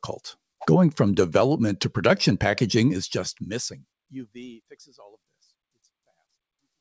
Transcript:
difficult. Going from development to production packaging is just missing. UV fixes all of this. It's fast, uses a